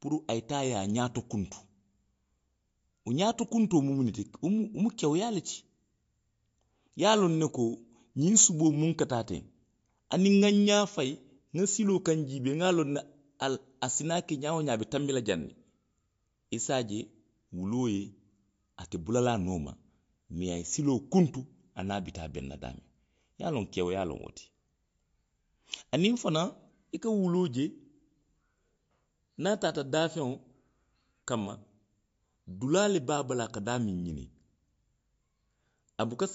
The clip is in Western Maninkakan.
je a be bula la jiibiilaalu nooma, i se a loŋ ko tuurillaalu wolu le filita a ma; niŋ wonteŋ siisee, a ka tuuri kaŋo le bayindi. mee a nene maŋ dunilaa bayindi, parisiko tuuri dulaa, feŋ si joloŋ noo wo le to ate muŋ tonboŋ noo la, bari muŋ be sio kono niŋ wo boyita duuma. wo be, wo